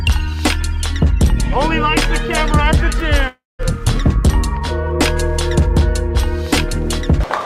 Only likes the camera at the gym.